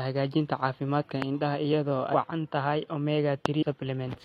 hagaajinta caafimaadka indhaha iyada oo wacan tahay omega-3 supplements.